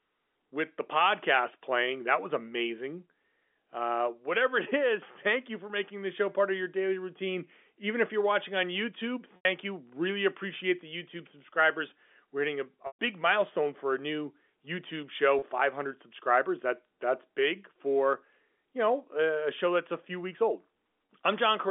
with the podcast playing. That was amazing. Uh, whatever it is, thank you for making the show part of your daily routine. Even if you're watching on YouTube, thank you. Really appreciate the YouTube subscribers. We're hitting a, big milestone for a new YouTube show, 500 subscribers. That that's big for you know a show that's a few weeks old. I'm John